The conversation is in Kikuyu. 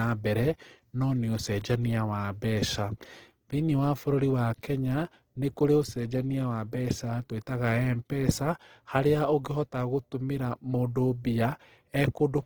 na mbere no nĩ ũcenjania wa mbeca, thĩinĩ wa bũrũri wa Kenya, nĩ kũrĩ ũcenjania wa mbeca twĩtaga M-pesa, harĩa ũngĩhota gũtũmĩra mũndũ mbia e kũndũ